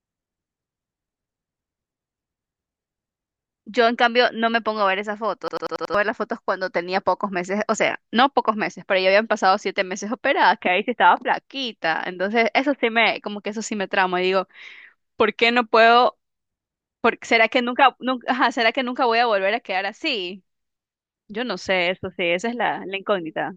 Yo, en cambio, no me pongo a ver esas fotos. ver las fotos cuando tenía pocos meses, o sea, no pocos meses, pero ya habían pasado siete meses operada, que ahí sí estaba flaquita. Entonces, eso sí me, como que eso sí me tramo. Y digo, ¿por qué no puedo? por- ¿será que nunca, nunca, ajá, será que nunca voy a volver a quedar así? Yo no sé, eso sí, esa es la, la incógnita,